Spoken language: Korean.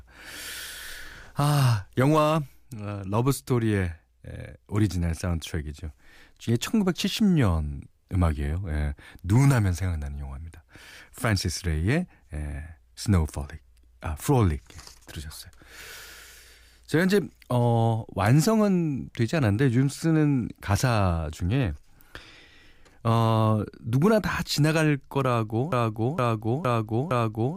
아, 영화, 러브스토리의 어, 예, 오리지널 사운드 트랙이죠. 이에 1970년 음악이에요. 예, 눈 하면 생각나는 영화입니다. 프란시스 레이의 예, 스노우 폴릭, 아, 프롤릭. 예, 들으셨어요. 제가 이제 어 완성은 되지 않았는데 요즘 쓰는 가사 중에 어 누구나 다 지나갈 거라고 아픔도